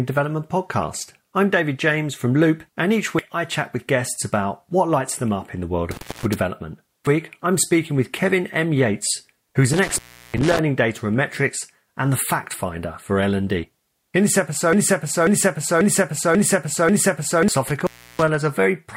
and Development Podcast. I'm David James from Loop, and each week I chat with guests about what lights them up in the world development. week, I'm speaking with Kevin M. Yates, who's learning data and metrics and the fact finder for L&D. In this episode, philosophical as a very